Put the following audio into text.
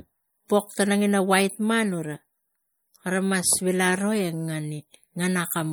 pok tana ina wait man ura kara mas vilai ro neni e kara ngeni, ngen